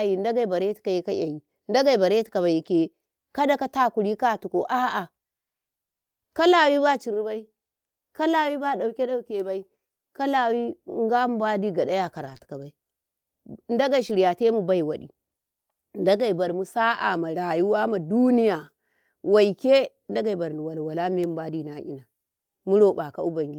Ndageiye ka'eh, Ndagei baretikabai ke kada ka takuri katiko, a'a ka lawi ba ciribai ka lawi ba ɗauke-ɗauke bai, ka law Nga mbandi gaɗa 'yakaratikabai, Ndagei shiryatemu bai waɗi, Ndagei barmu sa'a ma rayuwa ma duniya, waike Ndagei barni walwala me mbandi naina muroɓaka ubangiji,